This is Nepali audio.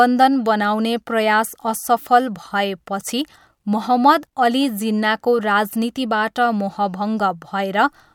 बनाउने प्रयास असफल भएपछि मोहम्मद अली जिन्नाको राजनीतिबाट मोहभङ्ग भएर